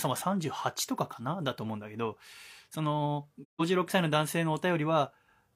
さんは38とかかなだと思うんだけど、その、56歳の男性のお便りは、